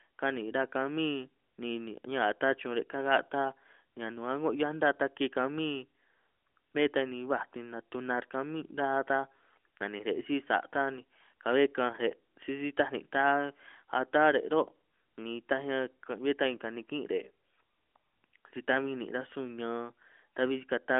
kanin ra kamín, ni nin' ñan ata chun re' kaga' ta ni a nnun a'ngo llanta taki kamín, bé ta ni bajt ni natunat kamín ta ta na'ninj re' sisa' ta ni ka'hue kaanj re' sisi taj nin' ta atá re' ro' ni taj ñan ka'hue tanikin' re', si ta huin nin' rasun ñaan ta huin si kata